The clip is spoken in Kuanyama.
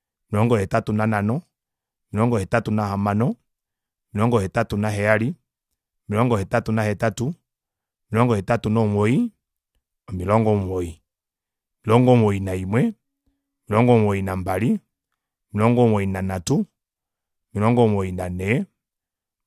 omilongo hetatu nanhano omilongo hetatu nahamano omilongo hetatu heyali omilongo hetatu hetatu omilongo hetatu nomugoyi omilongo omugoyi omilongo omugoyi naimwe omilongo omugoyi nambali omilongo omugoyi nanhatu omilongo mugoyi nanhee